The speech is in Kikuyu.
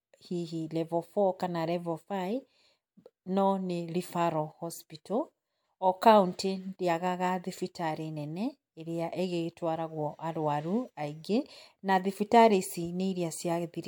hihi level 4 kana level 5 no nĩ referal hospital. O kauntĩ ndĩagaga thibitarĩ nene ĩrĩa ĩgĩtwaragwo arwaru aingĩ na thibitarĩ ici nĩ iria cia